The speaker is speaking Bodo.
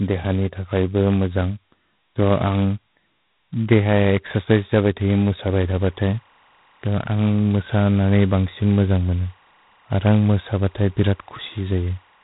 देहनि थकैब मुजन्ग्। थो अग् देहय एक्ससैस बतए मुस बतए, थो अग् मुस ननेइ बन्ग्सिर् मुजन्ग् मुन, अरे अग् मुस बतए बिरत् कुक्सि जैय,